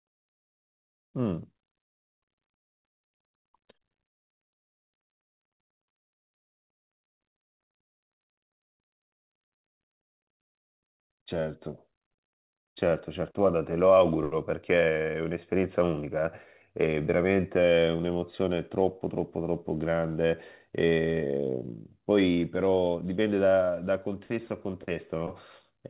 Mm, certo. Certo, certo, guarda, te lo auguro perché è un'esperienza unica, eh. è veramente un'emozione troppo, troppo, troppo grande. E poi però dipende da, da contesto a contesto, no?